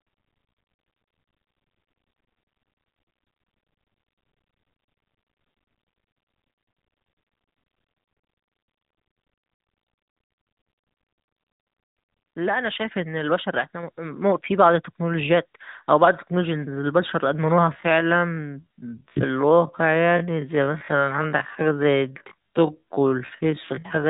لا انا شايف ان البشر احنا م- م- في بعض التكنولوجيات او بعض التكنولوجيز البشر ادمنوها فعلا في الواقع يعني زي مثلا عندك حاجه زي التيك توك والفيس والحاجات